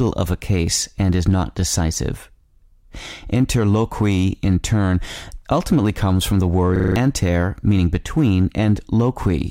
of a case and is not decisive. Interloqui, in turn, ultimately comes from the words inter, meaning between, and loqui,